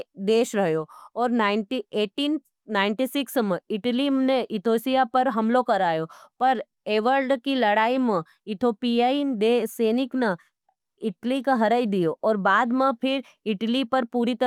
देश रहयो। और ऐटीन नाइन्टी सिक्स में इतिली मने इतोषिया पर हमलो करायो। पर ए वराल्ड की लड़ाई में इतोपिया इन सेनिक न इतिली का हराई दियो। और बादमा फिर इतिली पर पूरी